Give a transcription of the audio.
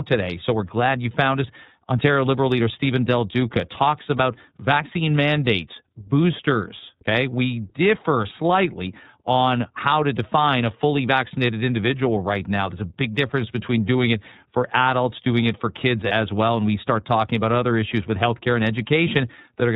today, so we're glad you found us. Ontario Liberal leader Stephen Del Duca talks about vaccine mandates, boosters. Okay, we differ slightly on how to define a fully vaccinated individual right now. There's a big difference between doing it for adults, doing it for kids as well. And we start talking about other issues with healthcare and education that are going